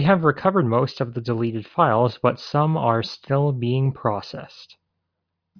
have recovered most of the deleted files, but some are still being processed.